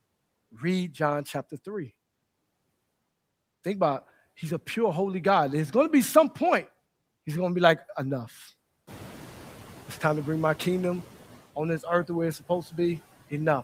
Read John chapter 3. Think about he's a pure holy God. There's going to be some point he's going to be like, enough. It's time to bring my kingdom on this earth the way it's supposed to be. Enough.